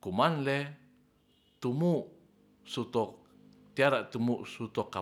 kumangle tumu sutok teara tumu suton